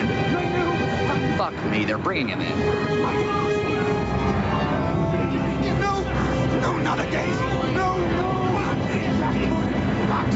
Fuck me, they're bringing him in. No! No, not again!